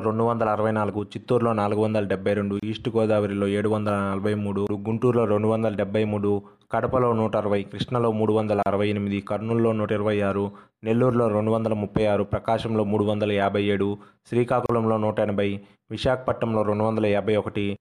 రెండు వందల అరవై నాలుగు చిత్తూరులో నాలుగు వందల డెబ్బై రెండు ఈస్ట్ గోదావరిలో ఏడు వందల నలభై మూడు గుంటూరులో రెండు వందల డెబ్బై మూడు కడపలో నూట అరవై కృష్ణలో మూడు వందల అరవై ఎనిమిది కర్నూలులో నూట ఇరవై ఆరు నెల్లూరులో రెండు వందల ముప్పై ఆరు ప్రకాశంలో మూడు వందల యాభై ఏడు శ్రీకాకుళంలో నూట ఎనభై విశాఖపట్నంలో రెండు వందల యాభై ఒకటి